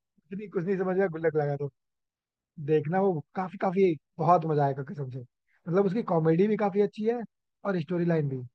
कुछ नहीं कुछ नहीं समझ में आया, गुल्लक लगा दो देखना वो काफी काफी बहुत मजा आएगा कसम से मतलब उसकी कॉमेडी भी काफी अच्छी है और स्टोरी लाइन भी